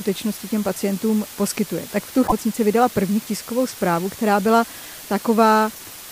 skutečnosti těm pacientům poskytuje. Tak v tu nemocnice vydala první tiskovou zprávu, která byla taková